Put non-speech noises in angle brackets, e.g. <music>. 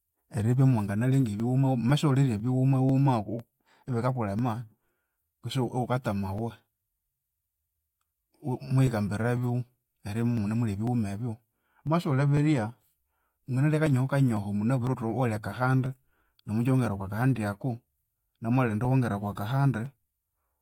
eribya imwanganalenga ebighuma wamabya isiwulirya ebighuma ghuma ibikakulema kwesi iwukatamawa <hesitation> muyikambirebyo eribya imunemulya ebighuma ebyo wamabya isiwulibirya wanginalya kanyoho kanyoho munabwire iwalya akahandi nomungya iwongera okwa kahandi ako, namwalindi iwongera okwa kahandi,